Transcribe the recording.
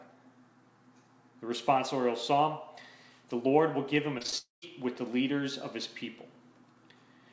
The responsorial psalm. The Lord will give him a seat with the leaders of his people.